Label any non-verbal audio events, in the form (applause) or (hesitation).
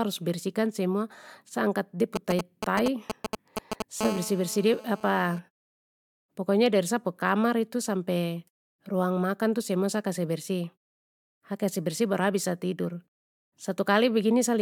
ha harus bersihkan semua, sa angkat de pu tai tai, sa bersih bersih de (hesitation) pokoknya dari sa pu kamar itu sampe, ruang makan tu semua sa kasih bersih, ha kasih bersih baru ha bisa tidur. Satu kali begini sa